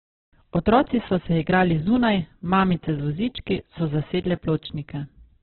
Otroci so se igrali zunaj, mamice z vozički so zasedle pločnike ...